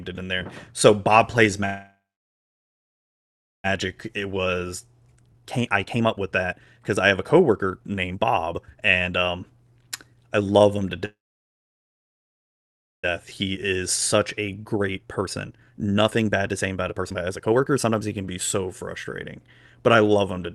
it in there. So Bob Plays Magic, it was. Came, I came up with that because I have a coworker named Bob, and um, I love him to death. He is such a great person. Nothing bad to say about a person, but as a coworker, sometimes he can be so frustrating but I love him to